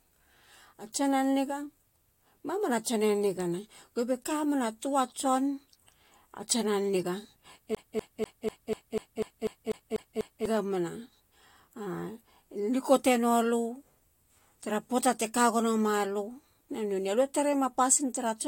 a tson a nig. mamana tson e nigana. e kamena. toa tson, a tson a niga. e niga mena. e likotenolu. tarapoata te kagonomalu nanone. alue tareyema pasin tara